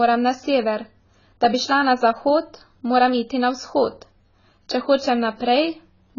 moram na sever, da bi šla na zahod, moram iti na vzhod, če hočem naprej,